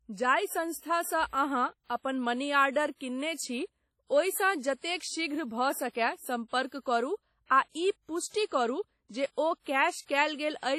जाहि सँस्थासँ अहाँ अपन मनीआर्डर किनने छी ओहिसँ जतेक शीघ्र भऽ सकय सम्पर्क करू आ ई पुष्टि करू जे ओ कैश कयल गेल अछि